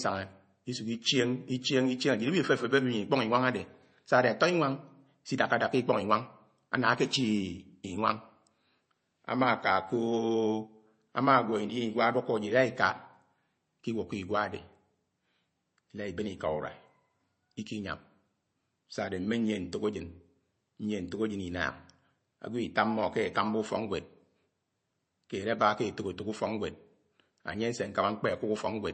isañgá isuk ichen-ichéñ, ichén ajid iwo ifefebe inyung ikpong inwang adè sa-ádé atọ inwáng isidaha-daka ikpọ́ng inwáng aná akéché inwang. Ama ka kö, ama agwo ini igwa adukó ajid ila ika ikiwúkó igwa adé. Ila ibén iká urua iki inyám sa-ade mményie ñtọkajen ñyie ntokajen inaañ. Ágwo ita mmo ke ekámbá úfok ñwéd, keẽd aba ke etok etok úfọknwed anye nse nkama nkpe akùk úfoknwed